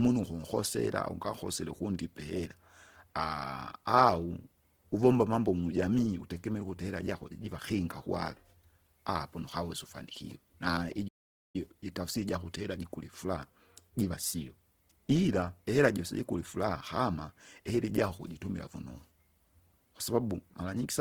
umunu ukunkosera, ungakosire ukundipe ihera, au uvombe amambo mujamii, utegemere ukuti ihera jako jijiva kinga kwava. punukawesa ufanikiwe, na ijo jitafsiri jakuti ihera jikuli ifuraha, jiva sio, ila ihera jiwesa jikula ifuraha kama, ihera ijako kujitumila vunonu. Kwasababu maranyingi